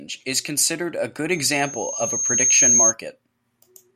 is considered a good example of a prediction market.